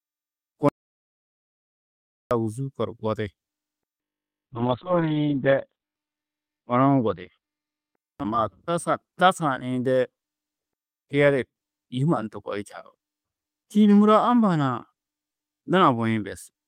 kunu ôguzuu kor godi, dumosuo ni de onou godi, amma tarsa-ã, tarsa-ã nii de kiyedi yî mannu to koo di čanú. Čîidi muro amba hunã duna buĩ bes,